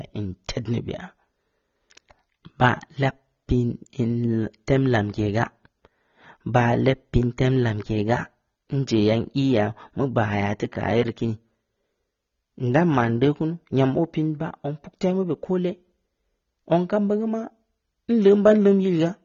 in tednne beyaa, baah leb piin inn temlamke gaa, baah leb piin tem lamke gaa, nje yaa n-ii yaa, mu baa yaa, teu keu aye rii kiini, nda nma ndeu kunu, nyam oo piin baah zong puktemu beh koole, zong kambud geu maa, nleu nban leum yil gaa,